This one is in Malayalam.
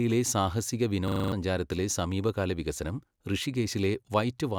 സാഹസിക വിനോദസഞ്ചാരത്തിലെ സമീപകാല വികസനം ഋഷികേശിലെ വൈറ്റ്